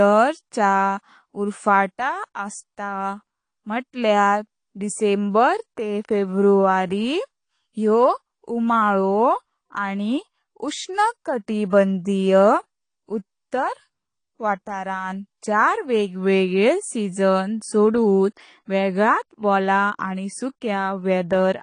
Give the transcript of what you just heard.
च्या उर्फाट आस्ता म्हुटल्यार डिसेंबर तेह फेब्रुवारी ह्यो उमाळो आनी उष्ण कटिबंधीय उत्तर वाथरणत चार वेगवेगळे सीझन सोडून वेगळत वोल आनी सुक्या वेदर